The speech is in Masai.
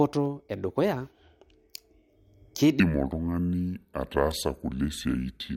dupoto edukuya, kiidim oltung'ani ataasa kulie siaitin